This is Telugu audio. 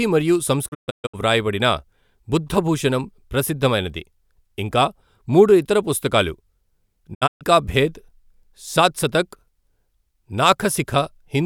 మరియు సంస్కృతంలో వ్రాయబడిన బుద్ధభూషణం ప్రసిద్ధమైనది, ఇంకా మూడు ఇతర పుస్తకాలు, నాయికాభేద్, సాత్సతక్, నాఖశిఖ